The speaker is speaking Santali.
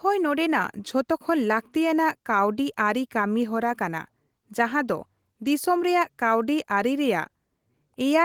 ᱱᱚᱰᱮᱱᱟᱜ ᱡᱷᱚᱛᱚᱠᱷᱚᱱ ᱞᱟᱠᱛᱤᱟᱱᱟᱜ ᱠᱟᱹᱣᱰᱤ ᱟᱹᱨᱤ ᱠᱟᱹᱢᱤ ᱦᱚᱨᱟ ᱠᱟᱱᱟ ᱡᱟᱦᱟᱸ ᱫᱚ ᱫᱤᱥᱚᱢ ᱨᱮᱭᱟᱜ ᱠᱟᱹᱣᱰᱤ ᱟᱹᱨᱤ ᱨᱮᱭᱟᱜ